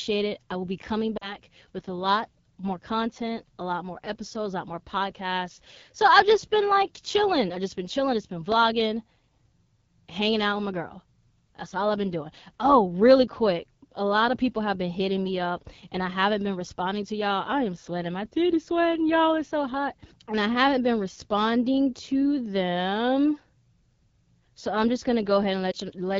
it. I will be coming back with a lot more content, a lot more episodes, a lot more podcasts. So I've just been like chilling. I've just been chilling. It's been vlogging hanging out with my girl. That's all I've been doing. Oh, really quick. A lot of people have been hitting me up and I haven't been responding to y'all. I am sweating. My titty sweating, y'all. is so hot. And I haven't been responding to them. So I'm just going to go ahead and let, y- let